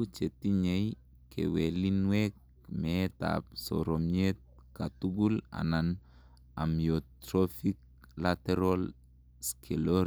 chetinyei kewelinwek, meet ab soromyet katugul anan amyotrophic lateral sclerosis